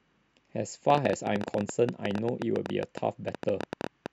as far as I'm concerned I know IT will be A tough battle